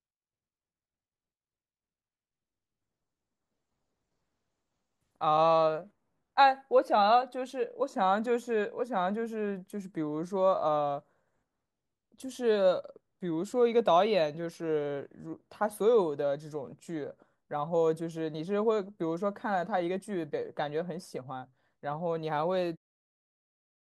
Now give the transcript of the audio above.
啊，哎，我想要就是我想要就是我想要就是就是比如说呃。就是比如说一个导演，就是如他所有的这种剧，然后就是你是会，比如说看了他一个剧，被感觉很喜欢，然后你还会就是再